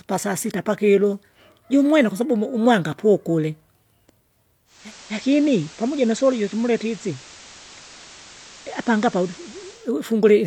pasaita pakilo, jumwene kwasbu umu- umwanga pukule. Lakini pampoja nosoli josumule tisi, apange apa wifungure